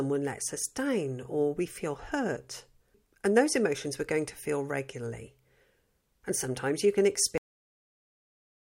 someone lets us down or we feel hurt. And those emotions we're going to feel regularly. And sometimes you can experience seem